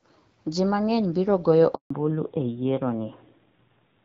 Ji mang'eny biro goyo ombulu e yieroni.